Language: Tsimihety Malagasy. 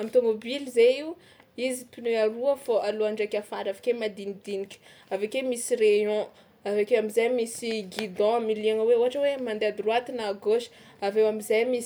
am'tômôbily zay io: izy pneu aroa fao aloha ndraiky afara avy ake madinidiniky, avy ake misy rayon, avy ake am'zay misy guidon amiliagna hoe ohatra hoe mandeha à droite na à gauche, avy eo am'zay